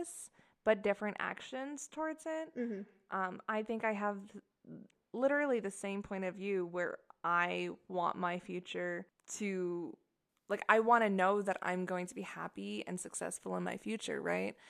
this, but different actions towards it. Mm-hmm um, I think I have literally the same point of view where I want my future to, like, I want to know that I'm going to be happy and successful in my future, right?